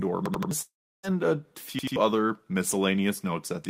or missed, and a few other miscellaneous notes at